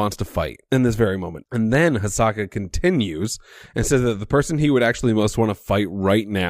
wants to fight in this very moment. And then Hasaka continues and says that the person he would actually most want to fight right now,